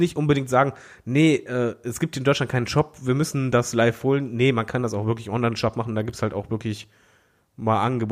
nicht unbedingt sagen, nee, äh, es gibt in Deutschland keinen Shop, wir müssen das live holen. Nee, man kann das auch wirklich Online-Shop machen. Da gibt's halt auch wirklich mal Angebot